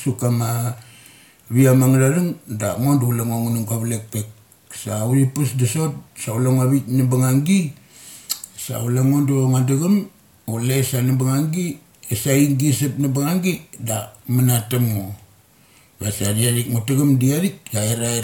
sa ka ma viam angnga tha thung dak ngo du chule ngo ngu nu gua vlek pek. Sa uthi pes da sot sa chule ngovik na bungngunggi sa chule ngo da ngua dachum sa chulesa na bungngunggi, saingi sup na bung ngunggi da manatam ngo. Vasa thiaithik ngu tacham di athik masa airair